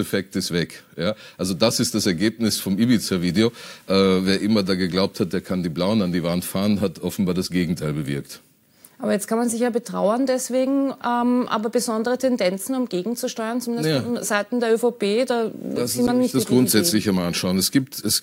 Kurzeffekt ist weg. Ja? Also das ist das Ergebnis vom Ibiza-Video. Äh, wer immer da geglaubt hat, der kann die Blauen an die Wand fahren, hat offenbar das Gegenteil bewirkt. Aber jetzt kann man sich ja betrauern deswegen, ähm, aber besondere Tendenzen, um gegenzusteuern, zumindest ja. von Seiten der ÖVP, da Lassen sieht man nicht das grundsätzlich einmal anschauen. Es gibt, es